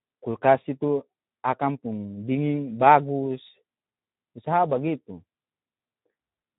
Kulkas itu akang pung dinging bagus usaha bagitu.